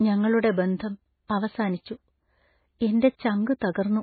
ഞങ്ങളുടെ ബന്ധം അവസാനിച്ചു, എന്‍റെ ചങ്കു തകർന്നു